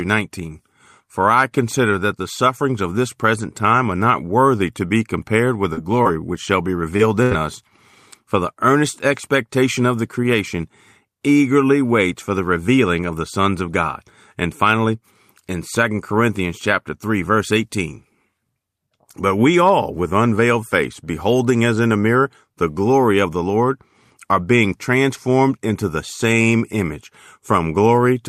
19. For I consider that the sufferings of this present time are not worthy to be compared with the glory which shall be revealed in us. For the earnest expectation of the creation eagerly waits for the revealing of the sons of God. And finally, in 2 Corinthians chapter 3 verse 18. But we all with unveiled face beholding as in a mirror the glory of the Lord are being transformed into the same image from glory to